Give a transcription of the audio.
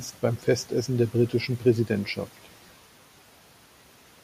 beim Festessen der britischen Präsidentschaft.